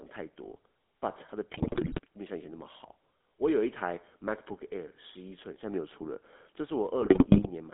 太多，but 它的品质没像以前那么好。我有一台 MacBook Air 十一寸，在没有出了，这是我二零一一年买